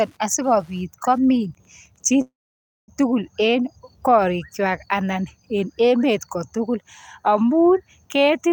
asikobit komin jitukul en korikwak anan en emet kotukul amun ketit